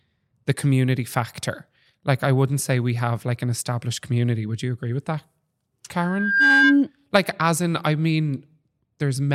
the community factor. Like, I wouldn't say we have like an established community. Would you agree with that, Karen? Um, like, as in, I mean, there's